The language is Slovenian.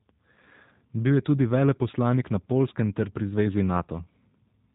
Bil je tudi veleposlanik na Poljskem ter pri zvezi Nato.